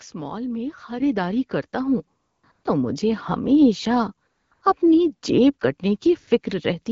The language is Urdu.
مال میں خریداری کرتا ہوں تو مجھے ہمیشہ اپنی جیب کٹنے کی فکر رہتی